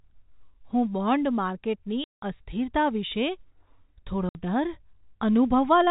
હું બોન્ડ માર્કેટની અસ્થિરતા વિશે થોડો ડર અનુભવવા